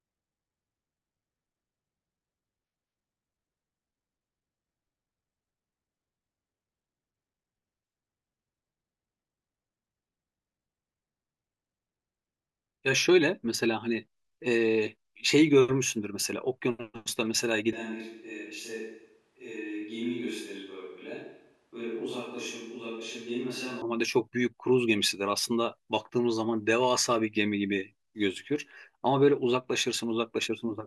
Ya şöyle mesela hani e, şeyi görmüşsündür mesela okyanusta mesela giden bir e, işte e, gemiyi gösterir böyle. Böyle uzaklaşır uzaklaşır. Gemi mesela normalde çok büyük kruz gemisidir. Aslında baktığımız zaman devasa bir gemi gibi gözükür. Ama böyle uzaklaşırsın uzaklaşırsın